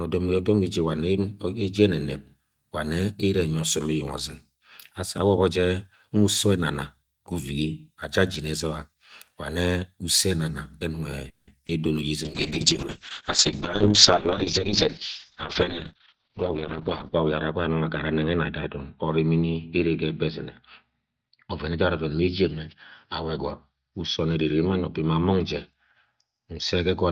wane ene enyi osom eyeng ozeng asi awobo je ma uso enana ga uvige asa ajine eziba edono ye izɨ̃m ga ege eje nwe asi egbe uso ayo ane izegizeg avene gwa inyara gawa gwa uyara gwa nonyo agara nongo eni ada adon orimini ere ga eba ezime ma oyen ejara oven ma eje nwe awa egot uso onne ere ere ma no̱ na mong je mfe ga e̱go̱t